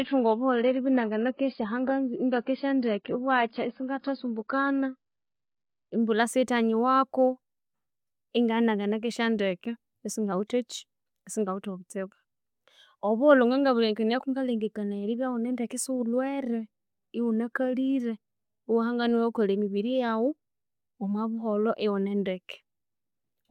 erithunga obuholho ryeribya ingakesya ebwakya isingathasumbukana embulha isighithanyiwaku ingabya inanganakesya ndeke isingawithe obutsibu, obuholho ngabya ingalhengekanaya eribya ndeke isighulhwere ighunakalhire ewahangana ewayakolha emibiri yaghu omwa buholho ighunendeke